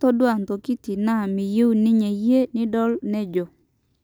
Atodua ntokiti naa miyeu ninye yie nidol, nejo.